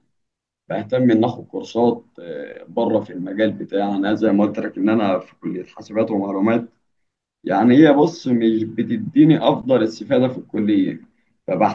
بهتم ان اخد كورسات آه، بره في المجال بتاعي انا زي ما قلت لك ان انا في كليه حاسبات ومعلومات يعني هي بص مش بتديني افضل استفاده في الكليه فبحتاج